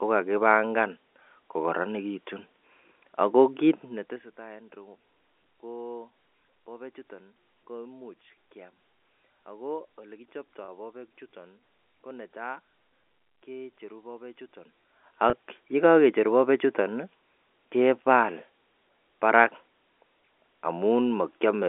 kakipangan ko koronekitun ako kit netesetai en irou ko bobek chuton ko imuch kiam ako olekichoptoo bobek chuton ko netai kecheru bobek chuton ak yekokicher bobek chuton nii kebal barak amun mokiome